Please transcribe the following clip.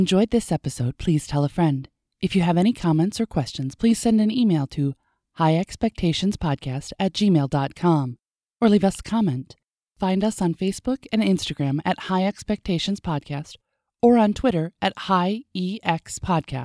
enjoyed this episode, please tell a friend. If you have any comments or questions, please send an email to highexpectationspodcast at gmail.com or leave us a comment. Find us on Facebook and Instagram at High Expectations Podcast or on Twitter at High EX Podcast.